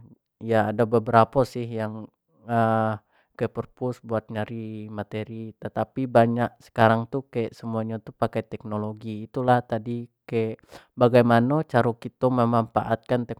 ya ada beberapa sih yang ke perpus buat nyari materi tetapi banyak sekarang tuh kek semuanya tuh pakai teknologi itulah tadi ke bagaimana cara kita memanfaatkan